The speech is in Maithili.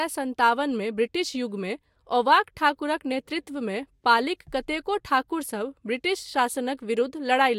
सतावनमे ब्रिटिश युगमे, औवाक ठाकुरक नेतृत्वमे पालीक कतेको ठाकुरसभ ब्रिटिश शासनक विरुद्ध लड़ाई